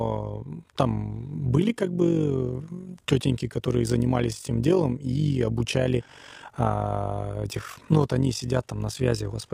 там были как бы тетеньки, которые занимались этим делом и обучали а, этих... Ну вот они сидят там на связи, господи,